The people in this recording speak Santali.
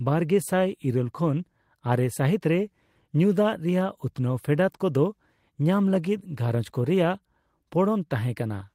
ᱵᱟᱨᱜᱮᱥᱟᱭ ᱤᱨᱟᱹᱞ ᱠᱷᱚᱱ ᱟᱨᱮ ᱥᱟᱹᱦᱤᱛ ᱨᱮ ᱧᱩ ᱫᱟᱜ ᱨᱮᱭᱟᱜ ᱩᱛᱱᱟᱹᱣᱟᱱ ᱯᱷᱮᱰᱟᱛ ᱠᱚᱫᱚ ᱧᱟᱢ ᱞᱟᱹᱜᱤᱫ ᱜᱷᱟᱨᱚᱸᱡᱽᱠᱚ ᱨᱮᱭᱟᱜ ᱯᱚᱲᱚᱱ ᱛᱟᱦᱮᱸ ᱠᱟᱱᱟ